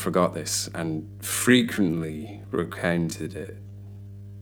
forgot this and frequently recounted it.